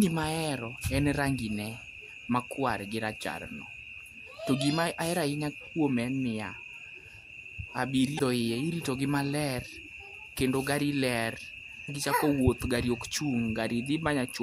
maero en rangine makwar gi racharno. To gimahero ahinya kuome en ni ya, abiria iye iritogi maler kendo gari ler gichako wuoth gari ok chung' gari dhi machop